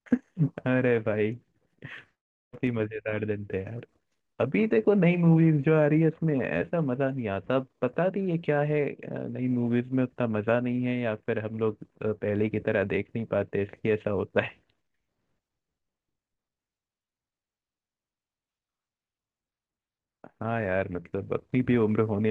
अरे भाई काफी मजेदार दिन थे यार अभी देखो नई मूवीज जो आ रही है इसमें ऐसा मजा नहीं आता पता नहीं ये क्या है अ, नई मूवीज में उतना मजा नहीं है या फिर हम लोग अ, पहले की तरह देख नहीं पाते इसलिए ऐसा होता है हाँ यार मतलब अपनी भी उम्र होने